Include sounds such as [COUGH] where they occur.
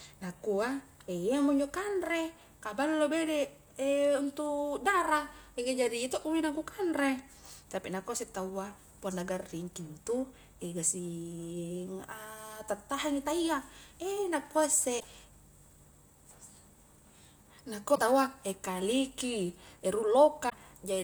nakua [HESITATION] iya mo injo kanre ka ballo bede untuk dara [UNINTELLIGIBLE] jadi iya tokji injo naung ku kanre, tapi nakua isse taua, punna garring ki intu [HESITATION] gasing a tattahangi taia, [HESITATION] nakua isse nakua taua [HESITATION] kaliki rung loka,